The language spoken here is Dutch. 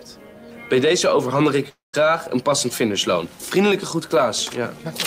hebt. Bij deze overhandig ik graag een passend vindersloon. Vriendelijke groet, Klaas. Ja.